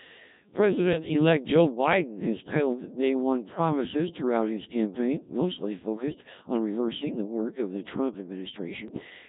President elect Joe Biden has peddled day one promises throughout his campaign, mostly focused on reversing the work of the Trump administration.